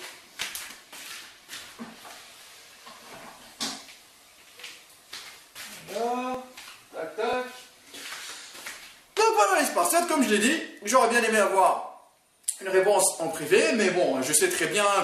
tac tac. Donc voilà les Spartiates, comme je l'ai dit, j'aurais bien aimé avoir une réponse en privé, mais bon, je sais très bien